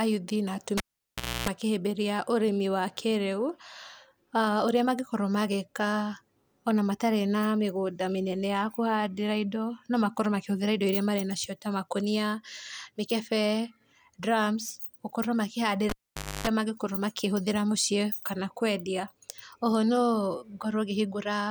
a yuthi na atumia makĩhĩmbĩria ũrĩmi wa kĩrĩu ũrĩa mangĩkorwo magĩka ona matarĩ na mĩgũnda mĩnene ya kũhandĩra indo, no makorwo makĩhũthĩra indo iria marĩ nacio ta makũnia, mĩkebe drams gũkorwo makĩhandĩra mangĩkorwo makĩhũthĩra mũciĩ kana kwendia. Oho no ngorwo ngĩhingũra